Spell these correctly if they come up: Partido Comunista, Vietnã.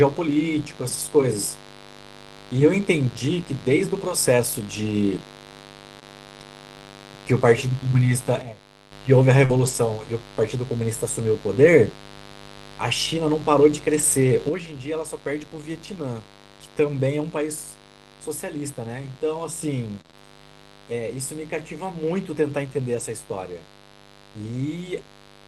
geopolítico, essas coisas. E eu entendi que desde o processo de que o Partido Comunista é, que houve a revolução e o Partido Comunista assumiu o poder, a China não parou de crescer. Hoje em dia ela só perde para o Vietnã, que também é um país socialista, né? Então, assim, é, isso me cativa muito tentar entender essa história. E